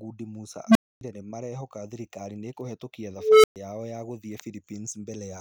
ngundi musa nĩmerehoka thirikarĩ nĩkũhetokia yao ya gũthie Phillipines mbere ya